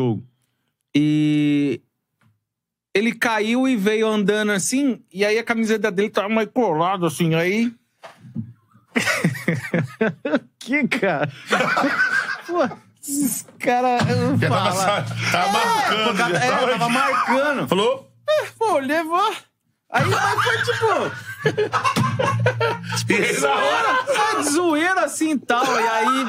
jogo. E ele caiu e veio andando assim, e aí a camiseta dele tava mais colada, assim, aí. que, cara? Esses caras. Tava, tava é, marcando. Tava, é, tava marcando. Falou? É, pô, levou. Aí mas foi tipo. tipo hora zoeira, foi de zoeira assim e tal. E aí.